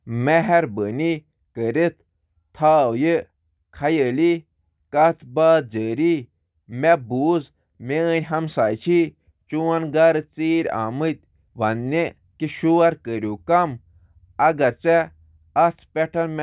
مہربٲنی کٔرِتھ تھٲیِو یہِ خیٲلی کَتھ باتھ جٲری: " میٲنۍ ہمسایہ آیہِ تُہنٛدِس گَرَس منٛز، تہٕ پرٛژھنَس زِ ژیٖرۍ رٲژ کیٛازِ چھُ یوٗتاہ شور۔ یہٕ چُھ مسلہٕ پٲدٕ کران، ییلہٕ واریاہ شور چُھ آسان۔ کانٛہہ تہِ ہیٚکہِ نہٕ